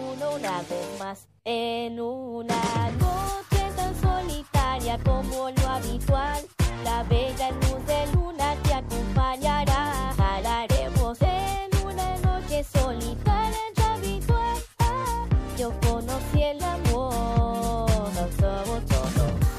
uno una vez más en una noche tan solitaria como lo habitual. La bella luz de luna te acompañará. Jalaremos en una noche solitaria y habitual. Ah, yo conocí el amor.